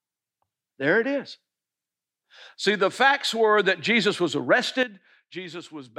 There it is. See, the facts were that Jesus was arrested, Jesus was